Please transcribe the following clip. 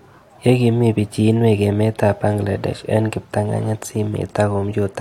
Ye kimii pichinwek emet ab Bangladesh eng' kiptang'anyit simet ak kompuyitait